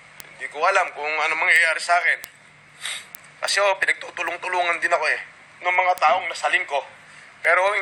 Hindi ko alam kung ano mangyayari sa akin. Kasi oh, pinagtutulong-tulungan din ako eh ng mga taong nasaling ko. Pero